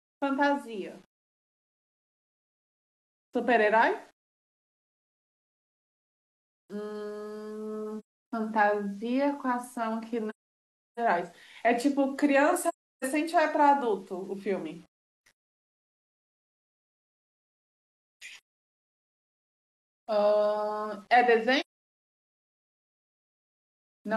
Fantasia. Super-herói? Hum, fantasia com ação que não super-heróis. É tipo criança, adolescente ou é pra adulto o filme? Ahn, é desenho?